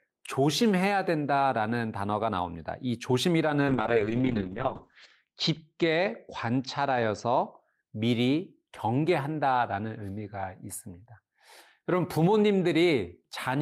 조심해야 된다라는 단어가 나옵니다. 이 조심이라는 말의 의미는요, 깊게 관찰하여서 미리 경계한다라는 의미가 있습니다. 여러분, 부모님들이